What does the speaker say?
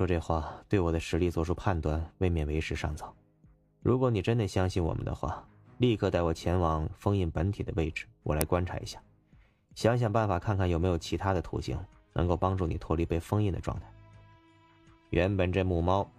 这话，对我的实力做出判断，未免为时尚早。如果你真的相信我们的话，立刻带我前往封印本体的位置，我来观察一下，想想办法，看看有没有其他的途径能够帮助你脱离被封印的状态。原本这母猫